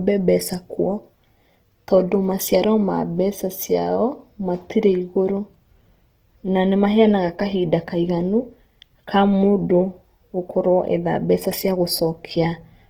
mbeca kuo, tondũ maciaro ma mbeca ciao matirĩ igũrũ. Na nĩmaheanaga kahinda kaiganu ka mũndũ gũkorwo etha mbeca cia gũcokia